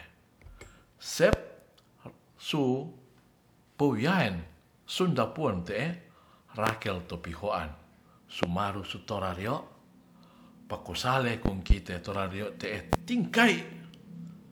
sep su powiaen sunda puantene rakel to pihoan sumaru su torario pakusale kong kite torario te'e tingkai